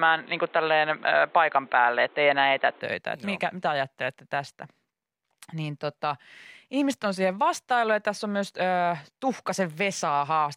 niin kuin tälleen, ä, äh, paikan päälle, ettei enää etätöitä. Että mikä, mitä ajattelette tästä? niin tota, ihmiset on siihen vastailu ja tässä on myös ö, Tuhkasen Vesaa